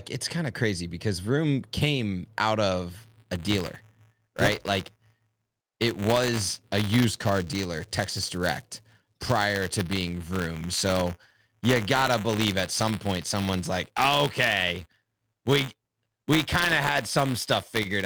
it's kind of crazy because Vroom came out of a dealer, right? Like, it was a used car dealer, Texas Direct, prior to being Vroom. So you gotta believe at some point someone's like, okay, we we kind of had some stuff figured